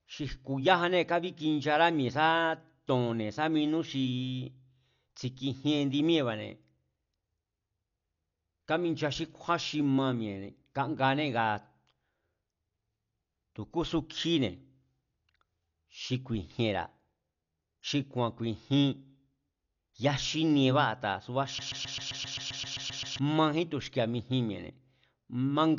xi jku̱ yájennée̱ kábíkinchará mi̱e̱ sáá to̱nne̱ sá minú xii tsi̱kijien indi míée̱ne̱, kámincha xí kjúán xi ma mi̱e̱ne̱ kangaanée̱ ngaa̱ tu̱ kúsu kjíne̱ xi ku̱i̱ji̱e̱nra̱, xi ku̱a̱n ku̱i̱jin yá xíniebáa̱ a̱ta súba̱ majín tu̱xki̱e̱a̱ mijin mi̱e̱ne̱,